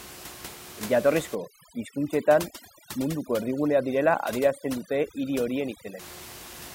Jatorrizko hizkuntzetan, munduko erdigunea direla adierazten dute hiri horien izenek.